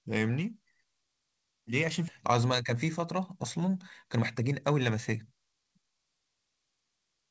فاهمني ليه عشان عظمة كان في فتره اصلا كانوا محتاجين قوي اللمسيه